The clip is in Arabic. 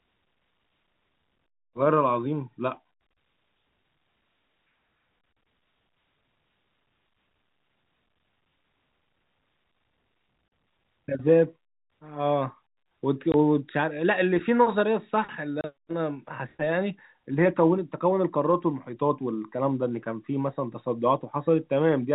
غير العظيم لا بالذات اه وت- وت- لا اللي فيه نظريه الصح اللي انا حاسه يعني اللي هي كون تكون القارات والمحيطات والكلام ده ان كان فيه مثلا تصدعات وحصلت تمام دي